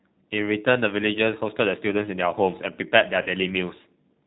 in return the villagers hosted the students in their homes and prepared their daily meals